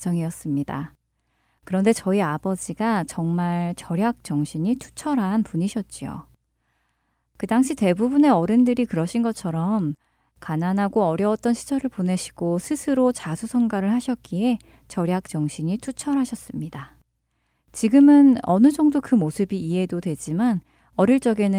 가정이었습니다. 그런데 저희 아버지가 정말 절약 정신이 투철한 분이셨지요. 그 당시 대부분의 어른들이 그러신 것처럼 가난하고 어려웠던 시절을 보내시고 스스로 자수성가를 하셨기에 절약 정신이 투철하셨습니다. 지금은 어느 정도 그 모습이 이해도 되지만 어릴 적에는